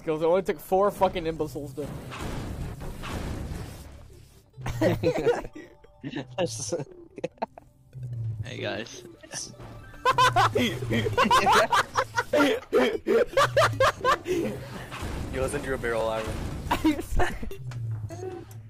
skills. It only took four fucking imbeciles to. hey guys. You listen to a barrel, Ivan.